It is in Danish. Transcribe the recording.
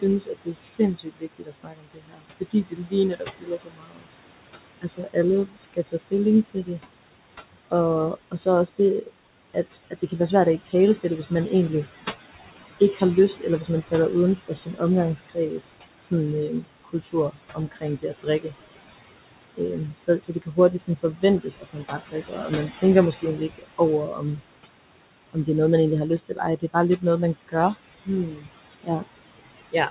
synes, at det er sindssygt vigtigt at snakke om det her, fordi det lige netop fylder så meget. Altså alle skal tage stilling til det, og, og så også det, at, at det kan være svært at i tale det, hvis man egentlig ikke har lyst, eller hvis man falder uden for sin omgangskreds, sådan øh, kultur omkring det at drikke. Øh, så, så det kan hurtigt sådan forventes, at man bare drikker, og man tænker måske egentlig ikke over, om, om det er noget, man egentlig har lyst til, eller ej, det er bare lidt noget, man gør. Mm. Ja. Ja,